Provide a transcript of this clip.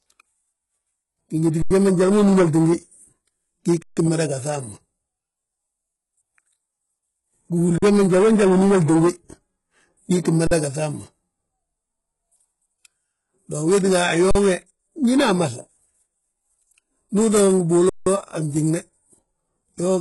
gingiti gembe njali ma unúmaltin gi, gii ggi mada gaŧa hamma. Gihúri gembe njaloo njali unúmalti gi, gii ggí mada gaŧi hamma. Dong wee tínga ayooŋ we, ñíni amahla, ndu uto ngi buulu a njiŋne, ndi